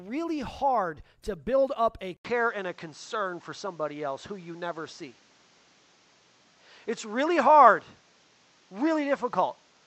really hard to build up a care and a concern for somebody else who you never see. It's really hard, really difficult.